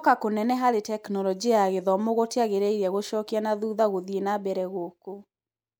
kũnene harĩ Tekinoronjĩ ya Gĩthomo gũtiagĩrĩire gũcokia nathutha gũthiĩ nambere gũkũ.